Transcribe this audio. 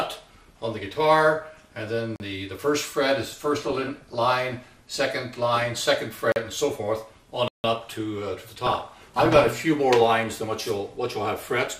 nut on the guitar and then the, the first fret is first line, second line, second fret, and so forth on up to, uh, to the top. I've got a few more lines than what you'll, what you'll have frets,